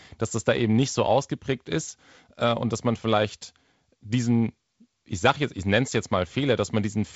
dass das da eben nicht so ausgeprägt ist äh, und dass man vielleicht diesen ich sage jetzt, ich nenne es jetzt mal Fehler, dass man diesen